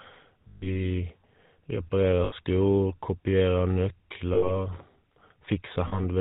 vi reparerer sko, kopierer nøkler, fikser